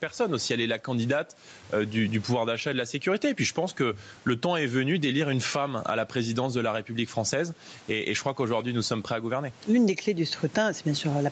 personne aussi. Elle est la candidate euh, du, pouvoir d'achat et de la sécurité. Et puis je pense que le temps est venu d'élire une femme à la présidence de la République française. Et, et je crois qu'aujourd'hui, nous sommes prêts à gouverner. L'une des clés du scrutin, c'est bien sûr la